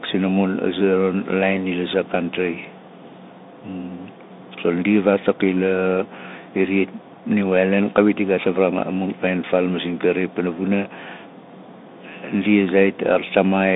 sing mun zanon a laain ila za kaantri tsol ndia vaatak ila iriyat niu aailan kawit di gaat varaanga mun kaain faal masing kana pana vuna ndia zaait a rataamaai